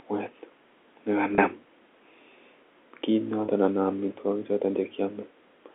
lakwet nekanam kit noton anan omitwokik choton chekiome